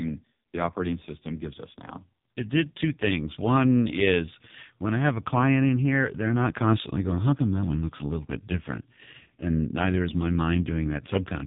the operating system gives us now it did two things one is when i have a client in here they're not constantly going how come that one looks a little bit different and neither is my mind doing that subconsciously